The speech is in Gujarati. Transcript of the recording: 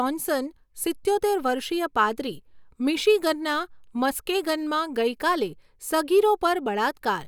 જ્હોન્સન, સિત્યોતેર વર્ષીય પાદરી, મિશિગનના મસ્કેગનમાં ગઈકાલે સગીરો પર બળાત્કાર